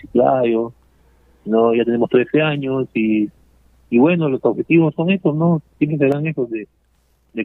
Chiclayo, ¿no? Ya tenemos 13 años y y bueno, los objetivos son estos, ¿no? Siempre serán estos de, de